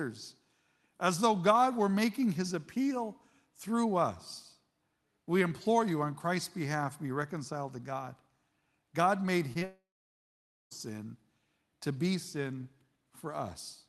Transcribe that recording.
as though God were making his appeal through us. We implore you on Christ's behalf, be reconciled to God. God made him sin to be sin for us,